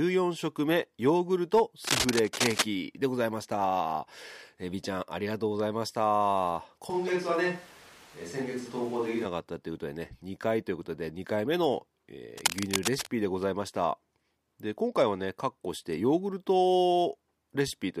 14食目ヨーグルトスフレケーキでございましたえ B ちゃんありがとうございました今月はねえ先月投稿できなかったということでね2回ということで2回目の、えー、牛乳レシピでございましたで今回はねカッコしてヨーグルトレシピとい